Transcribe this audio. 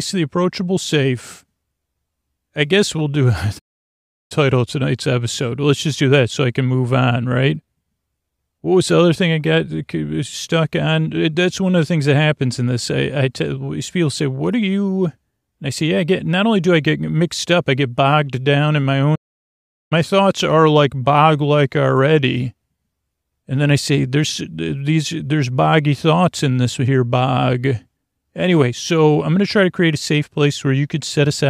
the approachable safe. I guess we'll do title of tonight's episode. Let's just do that so I can move on, right? What was the other thing I got uh, uh, stuck on? Uh, that's one of the things that happens in this. I, tell people say, "What are you?" And I say, "Yeah, I get." Not only do I get mixed up, I get bogged down in my own My thoughts are like bog, like already. And then I say, there's these, there's boggy thoughts in this here bog. Anyway, so I'm going to try to create a safe place where you could set aside